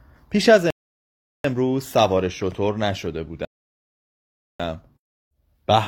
پیش از امروز سوار شطور نشده بودم